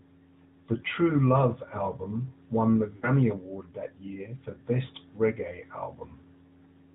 The True Love album won the Grammy Award that year for best reggae album.